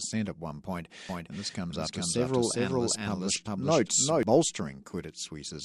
at one point, point. and this comes after several analysts published notes bolstering Credit Suisse's